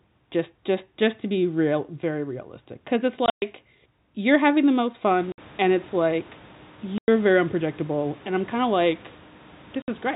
Just just just to be real very realistic cuz it's like you're having the most fun and it's like you're very unpredictable and i'm kind of like this is great